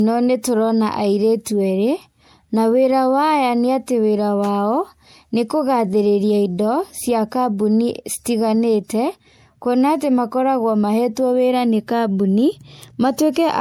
ĩno nĩtũrona airĩtu erĩ, na wĩra wa aya nĩ atĩ wĩra wao, nĩ kũgathĩrĩrĩa indo cia kambuni citiganĩte, kwona atĩ makoragwo mahetwo wĩra nĩ kambuni, matuĩke